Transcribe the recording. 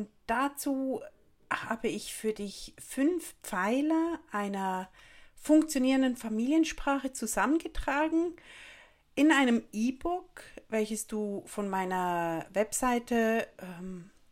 dazu habe ich für dich fünf Pfeiler einer funktionierenden Familiensprache zusammengetragen in einem E-Book, welches du von meiner Webseite ähm,